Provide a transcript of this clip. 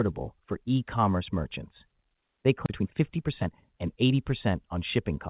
affordable for e commerce merchants. They claim between 50% and 80% on shipping